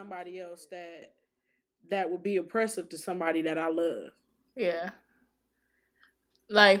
somebody else that that would be oppressive to somebody that I love. Yeah. Like